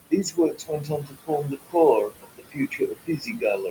These works went on to form the core of the future Uffizi Gallery.